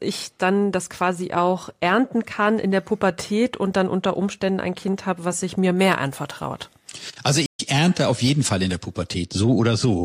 ich dann das quasi auch ernten kann in der Pubertät und dann unter Umständen ein Kind habe, was sich mir mehr anvertraut? Also ich ernte auf jeden Fall in der Pubertät, so oder so.